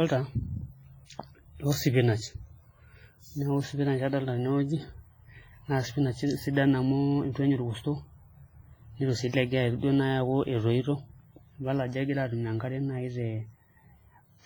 adolta loo spinach, neeku spinach adoolta tenewueji naa spinach sidan amu itu enya orkurto nituu sii ilegea aaku etoito ibala ajo egira aatum enkare naai